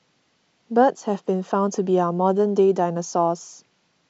birds have been found to be our modern day dinosaurs